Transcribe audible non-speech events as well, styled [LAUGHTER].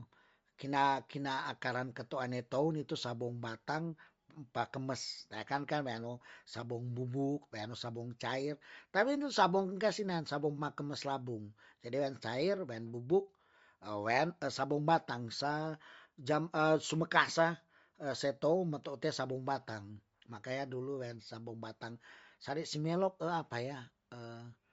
Kina kina akaran katu ane tou nitu sabong batang, pa kemes ya kan ka weanu, sabong bubuk, weanu sabong cair, tapi itu sabong kasina sabong ma kemes labung, jadi wean cair, wean bubuk, wean sabong batang, makanya dulu wean sabong batang, sari si melok, [HESITATION] apa ya,